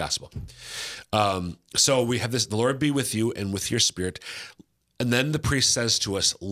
gospel. Um, so we have this the Lord be with you and with your spirit. And then the priest says to us,